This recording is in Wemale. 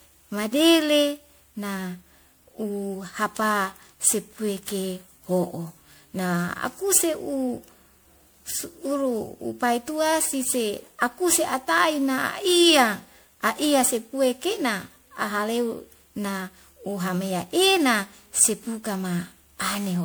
madeile na uhapa setpueke ho'o na akuse u su uru u paitua sise akuse ataina a'iya a'iya sepue kena ahaleu na ohamea ena sepukama ane